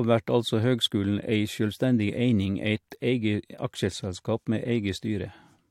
av vert altså høgskulen ei sjølvstendig eining, eit eige aksjeselskap med eige styre.